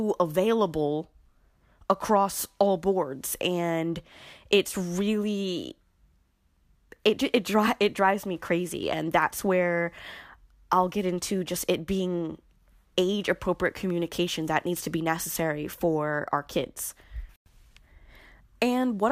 available across all boards and it's really it it dri- it drives me crazy and that's where I'll get into just it being age appropriate communication that needs to be necessary for our kids. And what